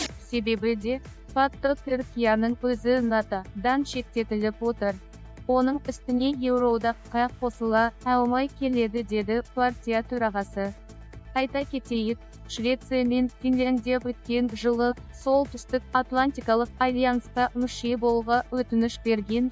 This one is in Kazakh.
себебі де патты түркияның өзі нато дан шеттетіліп отыр оның үстіне еуроодаққа қосыла алмай келеді деді партия төрағасы айта кетейік швеция мен финляндия өткен жылы солтүстік атлантикалық альянсқа мүше болуға өтініш берген